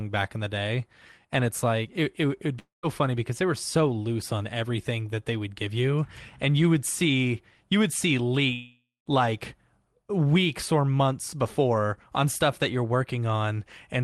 back in the day, and it's like it, it, it would be funny because they were so loose on everything that they would give you, and you would see you would see leaks like weeks or months before on stuff that you're working on, and